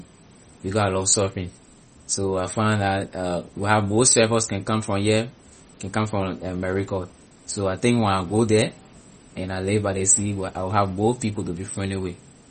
because I love surfing so I find la we have more surfer can come from here can come from america so I think when I go the and I live by ley sea I will have more people to be friendly with